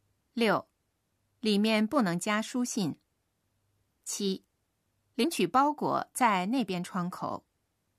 六，里面不能加书信。七，领取包裹在那边窗口。